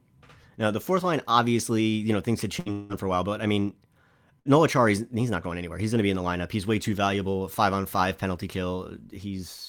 Now the fourth line, obviously, you know things had changed for a while, but I mean, Noel Acciari's he's not going anywhere. He's going to be in the lineup. He's way too valuable. Five on five penalty kill. He's